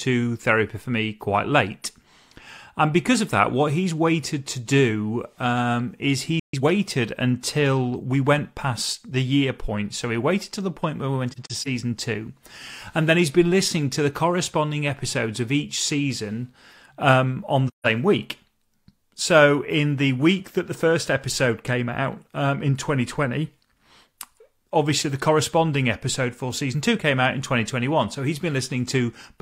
to therapy for me quite late. And because of that, what he's waited to do um, is he's waited until we went past the year point. So he waited to the point where we went into season two. And then he's been listening to the corresponding episodes of each season um, on the same week. So, in the week that the first episode came out um, in 2020, obviously the corresponding episode for season two came out in 2021. So, he's been listening to